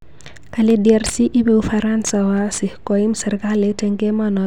Kale DRC ibei ufaransa waasi koim serkalit eng emenoto